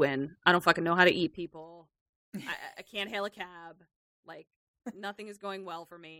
win. I don't fucking know how to eat people. I, I can't hail a cab. Like, nothing is going well for